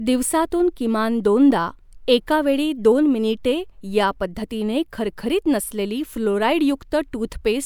दिवसातून किमान दोनदा, एका वेळी दोन मिनिटे या पद्धतीने खरखरीत नसलेली फ्लोराईडयुक्त टूथपेस्ट